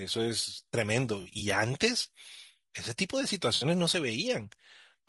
eso es tremendo. Y antes, ese tipo de situaciones no se veían.